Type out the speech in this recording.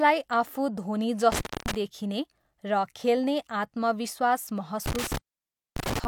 आफू धोनीजस्तै देखिने र खेल्ने आत्मविश्वास महसुस थप